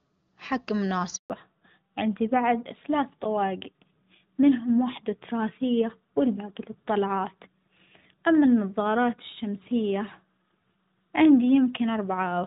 حج مناسبة، عندي بعد ثلاث طواجي منهم واحدة تراثية والباجي للطلعات، أما النظارات الشمسية عندي يمكن أربعة أو